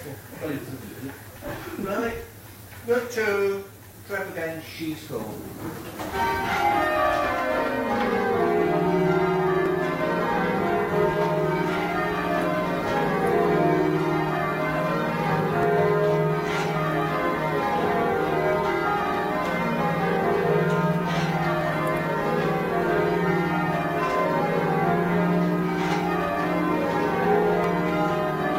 it. right, got to Trevor again, she's gone.